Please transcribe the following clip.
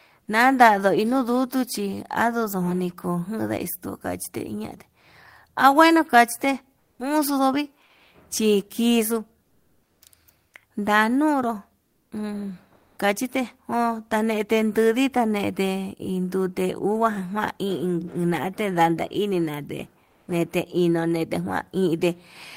nadandu inuu yutuu chí andudoni kuu ján ndeixu kachi teñati anguenuu kachite nuuxu dovi chikixuu ndanuru uun kachite, non tandete kundina nete iin nduti uva, iin indate indan nduva nate ndeinonete nguan inte